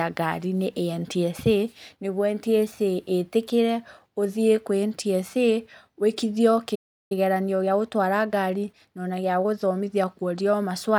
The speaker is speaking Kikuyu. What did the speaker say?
ngari nĩ NTSA, nĩguo NTSA ĩtĩkĩre ũthiĩ kũrĩ NTSA, wĩkithio kĩgeranio gĩagũtwara ngari, na ona gĩagũthomithio kũrio macwari,